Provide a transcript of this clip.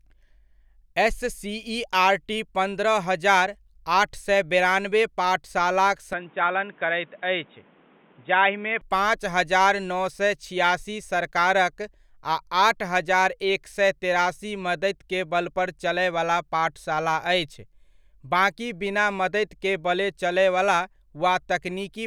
SCERT पन्द्रह हजार, आठ सए बेरानबे पाठशालाक सञ्चालन करैत अछि, जाहिमे पाँच हजार नओ सए छिआसि सरकारक आ आठ हजार एक सए तेरासी मदतिक बलपर चलयवला पाठशाला अछि, बाकी बिना मदतिक बले चलयवला वा तकनीकी